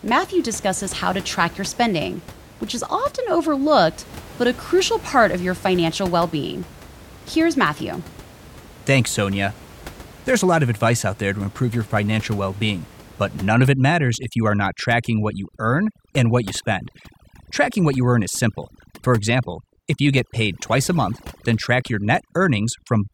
Matthew discusses how to track your spending, which is often overlooked, but a crucial part of your financial well being. Here's Matthew. Thanks, Sonia. There's a lot of advice out there to improve your financial well being, but none of it matters if you are not tracking what you earn and what you spend. Tracking what you earn is simple. For example, if you get paid twice a month, then track your net earnings from